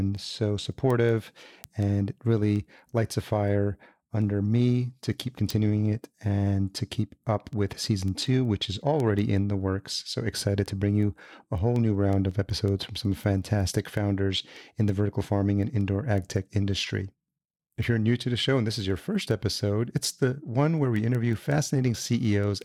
so supportive and really lights a fire under me to keep continuing it and to keep up with season two, which is already in the works. So excited to bring you a whole new round of episodes from some fantastic founders in the vertical farming and indoor ag tech industry. If you're new to the show and this is your first episode, it's the one where we interview fascinating CEOs